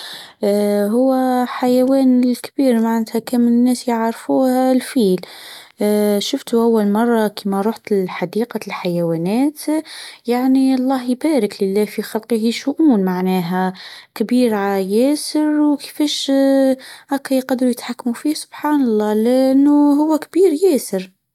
هوه الحيوان الكبير معناتها كم الناس يعرفوه هوا الفيل شفتوا اول مره كيم روحت حديقة الحيوانات. يعني الله يبارك لله في خلقه شؤون. معناها كبير على ياسر كيفش يقدروا يتحكموا فيه سبحان الله لانه هو كبير ياسر.